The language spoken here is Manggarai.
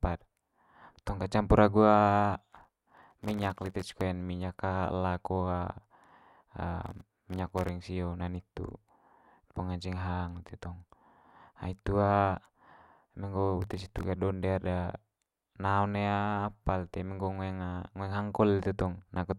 apa'd. tongcampur agu minyak lite ce koen minyak ela ko minyak goreng sio na nitu, po nganceng hang lite tong. Ai hitu eme nggo ute situ donde'r na one apa lite eme ngoeng ngoeng hang kole lite tong, na ket